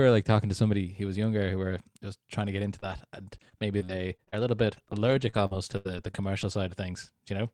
were like talking to somebody who was younger who were just trying to get into that, and maybe they are a little bit allergic almost to the the commercial side of things, you know,